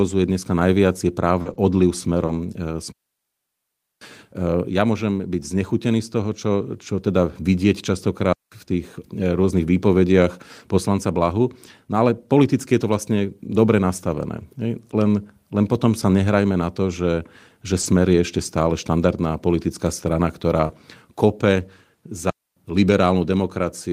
ohrozuje dneska najviac, je práve odliv smerom, e, smerom ja môžem byť znechutený z toho, čo, čo teda vidieť častokrát v tých e, rôznych výpovediach poslanca Blahu, no ale politicky je to vlastne dobre nastavené. Len, len potom sa nehrajme na to, že, že smer je ešte stále štandardná politická strana, ktorá kope za liberálnu demokraciu,